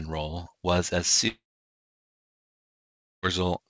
role was as Sue "Worzel